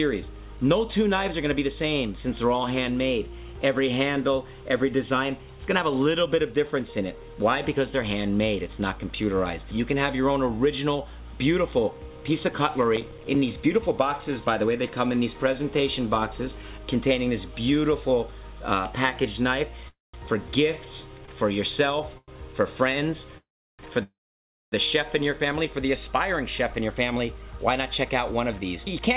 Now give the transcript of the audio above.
series. No two knives are gonna be the same since they're all handmade. Every handle, every design, it's gonna have a little bit of difference in it. Why? Because they're handmade, it's not computerized. You can have your own original, beautiful piece of cutlery in these beautiful boxes, by the way, they come in these presentation boxes containing this beautiful uh, packaged knife for gifts, for yourself, for friends, for the chef in your family, for the aspiring chef in your family, why not check out one of these? You can't